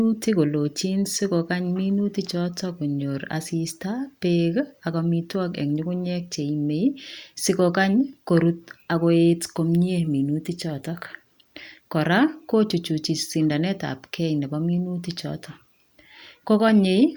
minutik kolochin sikokany minutik chotok konyor asista, beek, ak amitwogik eng ngungunyek cheiime sikokany korur, akoet komyee minutik chotok. Kora kochuchuchi sindanetabkei nebo minutik chotok, kokanyei